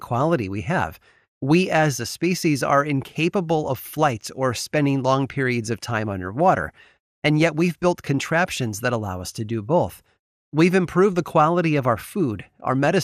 quality we have. We as a species are incapable of flight or spending long periods of time underwater. And yet we've built contraptions that allow us to do both. We've improved the quality of our food, our medicine,